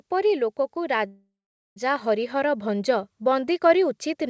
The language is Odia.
ଏପରି ଲୋକକୁ, ରାଜା ହରିହର ଭଞ୍ଜ, ବନ୍ଦୀ କରି ଉଚିତ୍